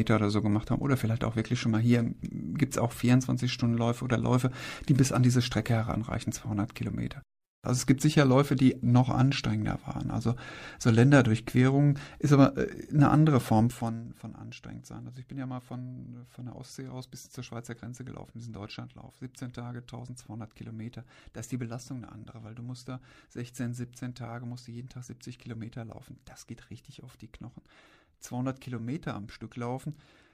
oder so gemacht haben. Oder vielleicht auch wirklich schon mal hier gibt es auch 24-Stunden-Läufe oder Läufe, die bis an diese Strecke heranreichen, 200 Kilometer. Also es gibt sicher Läufe, die noch anstrengender waren. Also so Länderdurchquerungen ist aber äh, eine andere Form von, von anstrengend sein. Also ich bin ja mal von, von der Ostsee aus bis zur Schweizer Grenze gelaufen, diesen Deutschlandlauf. 17 Tage, 1200 Kilometer. Da ist die Belastung eine andere, weil du musst da 16, 17 Tage, musst du jeden Tag 70 Kilometer laufen. Das geht richtig auf die Knochen. 200 Kilometer am Stück laufen,